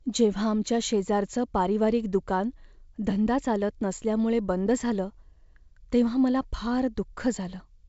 जेव्हा आमच्या शेजारचं पारिवारिक दुकान धंदा चालत नसल्यामुळे बंद झालं तेव्हा मला फार दुःख झालं.